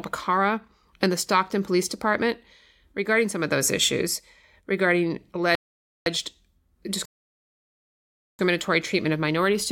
Becerra and the Stockton Police Department regarding some of those issues regarding alleged discriminatory treatment of minority